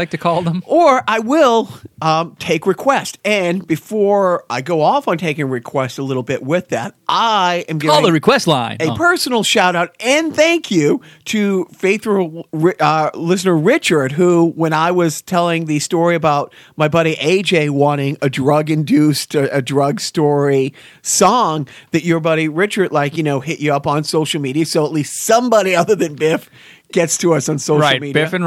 like to call them. Or I will um, take requests. And before I go off on taking requests a little bit with that, I am giving call the request line a oh. personal shout out and thank you to faithful uh, listener Richard, who when I was telling the story about my buddy AJ wanting a drug induced a, a drug story song that your buddy Richard like you know hit you up on social media, so at least somebody other than Biff gets to us on social right. media. Biff and